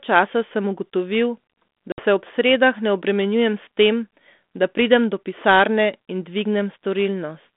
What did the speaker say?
časa sem ugotovil, se ob sredah ne obremenjujem s tem, da pridem do pisarne in dvignem storilnost.